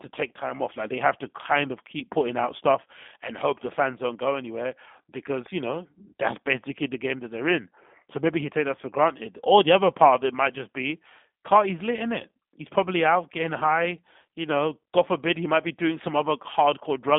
to take time off. Like they have to kind of keep putting out stuff and hope the fans don't go anywhere because, you know, that's basically the game that they're in. So maybe he take that for granted. Or the other part of it might just be Carti's lit in it he's probably out getting high. You know, God forbid he might be doing some other hardcore drugs